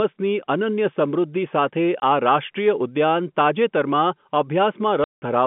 ની અનન્ય સમૃદ્ધિ સાથે આ રાષ્ટ્રીય ઉદ્યાન તાજેતરમાં અભ્યાસમાં